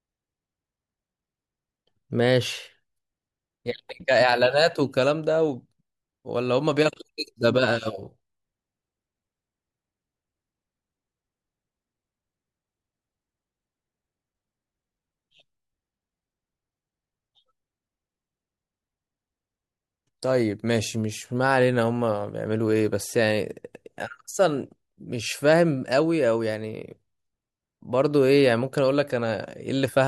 ماشي يعني كاعلانات والكلام ده و... ولا هما بياخدوا ده بقى و... طيب ماشي مش ما علينا هما بيعملوا ايه بس يعني اصلا مش فاهم قوي او يعني برضو ايه يعني ممكن اقول لك انا ايه اللي